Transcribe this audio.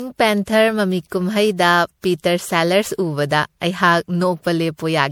pink panther ꯃꯃꯤ ꯀꯨꯝꯍꯩꯗ Peter Sellers ꯎꯕꯗ ꯑꯩꯍꯥꯛ ꯅꯣꯛꯄ ꯂꯦꯞꯄꯣ